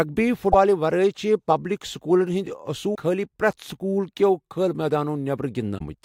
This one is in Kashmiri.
رغبی فٗٹ بالہٕ ورٲیہ ، چھِ پبلِك سكوٗلن ہندِ اصوُل خالیہ پرہتھ سكوُل كیو كھل مٲدانو٘ نیبر گِندنہٕ آمٕتہِ ۔